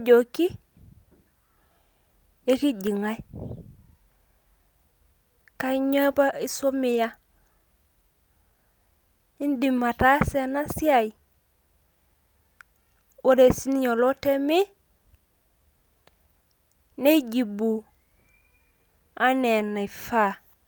nejoki ekiji ng`ae? .Kainyio apa isumiya? Idim ataasa ena siai? Ore sii ninye olotemi neijibu enaa enaifaa.